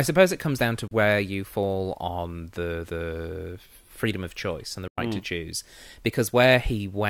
suppose it comes down to where you fall on the the freedom of choice and the right mm. to choose, because where he